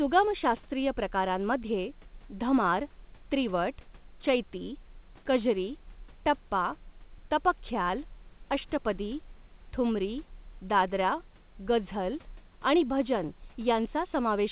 सुगम शास्त्रीय प्रकारांमध्ये धमार, त्रिवट, चैती, कजरी, टप्पा, तप ख्याल, अष्टपदी, ठुमरी, दादरा, गझल आणि भजन यांचा समावेश